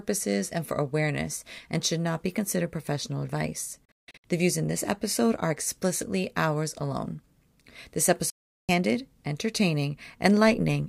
purposes and for awareness and should not be considered professional advice. The views in this episode are explicitly ours alone. This episode candid, entertaining, enlightening,